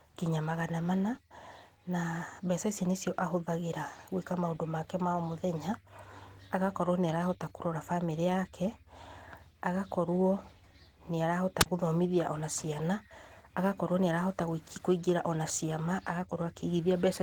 nginya magana mana, na mbeca ici nĩcio ahũthagĩra gwĩka maũndũ make ma omũthenya agakorwo nĩarahota kũrera bamĩrĩ yake, agakorwo nĩarahota kũthomithia ona ciana, agakorwo nĩarahota kũingĩria ona ciama, agakorwo akĩigithia mbeca